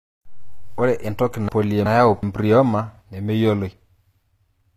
Ore entoki nayau Polyembryoma nemeyioloi.